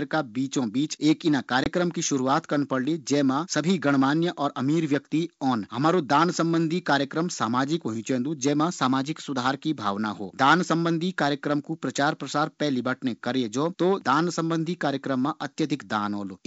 का बीचों बीच एक इना कार्यक्रम की शुरुआत करना पड़ली जै मा सभी गणमान्य और अमीर व्यक्ति औन। हमारु यू कार्यक्रम सामाजिक होंयू चैन्दू। जै मा सामाजिक सुधार की भावना हो। ये कार्यक्रम कू प्रचार प्रसार पैली बीटी करै जौ तो ये कार्यक्रम मा अत्यधिक दान औलू।